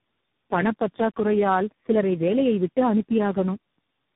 பணப் பற்றாக்குறையால் சிலரை வேலையை விட்டு அனுப்பியாகணும்